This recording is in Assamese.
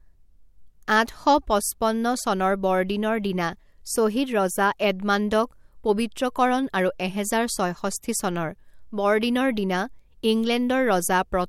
আঠ শ পঁচপন্ন চনৰ বৰদিনৰ দিনা শ্বহীদ ৰজা এডমাণ্ডক পবিত্ৰকৰণ আৰু এহেজাৰ ছয়ষষ্ঠি চনৰ বৰদিনৰ দিনা ইংলেণ্ডৰ ৰজা